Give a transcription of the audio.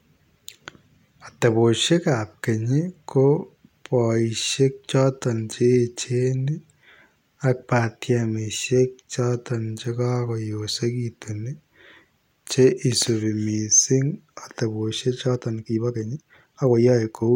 Ateptabosiek ab keeny ii ko baisheek chotoon cheecheen ak batiemisiek chotoon che kakotosekituun ii che isubi missing atebosiek chotoon kiboo keeny agoinyaei kou